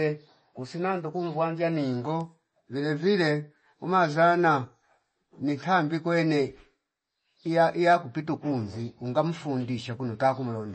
kusina ndokumvuwa nja ningo vile vile umazana nikambi kwene iya- iya kupitu kunzi unga mfundisha kwino ta kumulonde